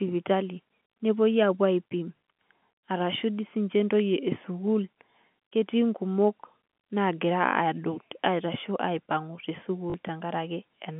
sipitali, nepoi aipim, arashu si di ninye intoyie eesukuul, ketii nkumok nagira adut, aitosho aipang'u te sukuuli tekaraki ena